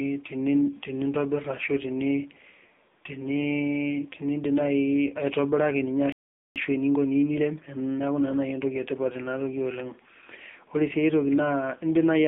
tenintobirr ashu teni tenii teniindim nai aitobira ake ninye ashu eningo teniirem neeku naa entoki etipat akeenye ina oleng'. Ore sii ae toki naa iidim nai sii